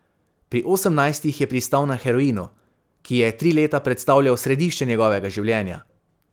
Pri osemnajstih je pristal na heroinu, ki je tri leta predstavljal središče njegovega življenja.